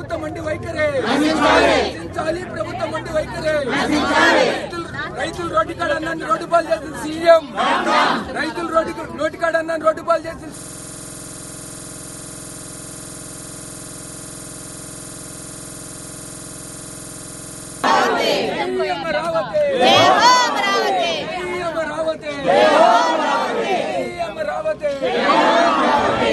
ప్రభుత్వం మండి వైఖరే రచించాలి ప్రభుత్వం మండి వైఖరే రైతులు రోడ్డు కాడ నన్ను రోడ్డు పాలు చేసిన సీఎం రైతులు రోడ్డు జగన్ రోడ్డు పాలు చేసిన